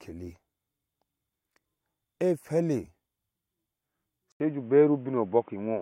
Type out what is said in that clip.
kele ewhele seju ubenu ubin obok ewho